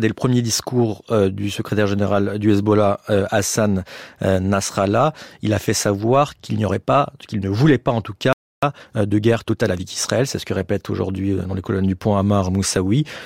dès le premier discours du secrétaire général du Hezbollah, Hassan Nasrallah, il a fait savoir qu'il n'y aurait pas, qu'il ne voulait pas en tout cas de guerre totale avec Israël. C'est ce que répète aujourd'hui dans les colonnes du Point Ammar, Moussaoui.